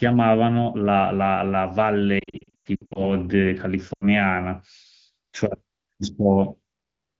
chiamavano la, la, la Valley tipo de- californiana, cioè tipo,